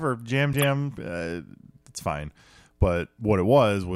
Jam Jam, uh, it's fine. But what it was was